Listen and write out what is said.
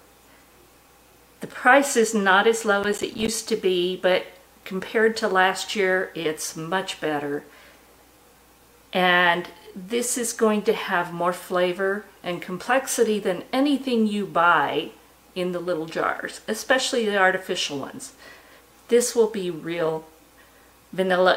The price is not as low as it used to be, but compared to last year, it's much better. And this is going to have more flavor and complexity than anything you buy in the little jars, especially the artificial ones. This will be real vanilla